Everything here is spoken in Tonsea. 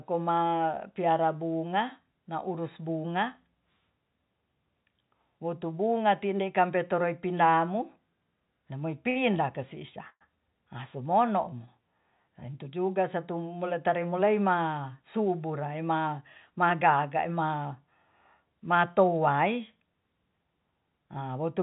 sakoma piara bunga na'urus bunga wotu bunga tinde kampetorie pindamu namopindaikasi nah sumo'no intu juga satu'meletari moleima subur raima magaga ema matoai ha wotu